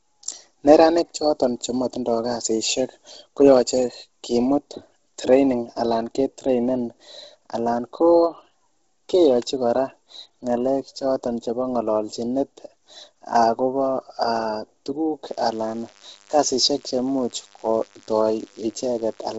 Neranik choton chemotindoo kasisiek koyoche kimut training alan ketrainen alan ko keyochi kora ng'alek choton chepo ng'ololchinet akopo aa tukuk alan kasisiek chemuch kotoi icheket